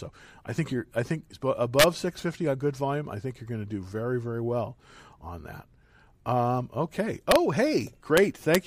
So I think you're I think above 650 on good volume. I think you're going to do very very well on that. Um, okay. Oh, hey, great. Thank